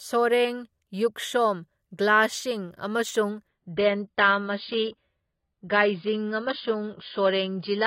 ꯁꯣꯔꯦꯡ, ꯌꯨꯛꯁꯣꯝ, ꯒ꯭ꯌꯥꯜꯁꯤꯡ ꯑꯃꯁꯨꯡ ꯗꯦꯟꯇꯥꯝ ꯑꯁꯤ ꯒꯦꯏꯖꯤꯡ ꯑꯃꯁꯨꯡ ꯁꯣꯔꯦꯡ